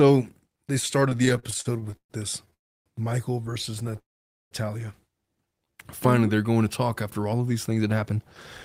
So they started the episode with this Michael versus Natalia. Finally, mm-hmm. they're going to talk after all of these things that happened.